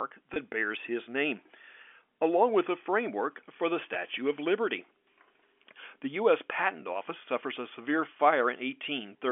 that bears his name, along with a framework for the Statue of Liberty. The U.S. Patent Office suffers a severe fire in 1836.